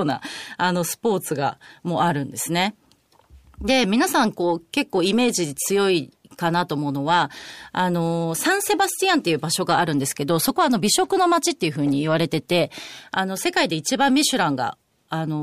うな、あの、スポーツがもうあるんですね。で、皆さんこう結構イメージ強いかなと思うのは、あの、サンセバスティアンっていう場所があるんですけど、そこはあの美食の街っていうふうに言われてて、あの、世界で一番ミシュランがあ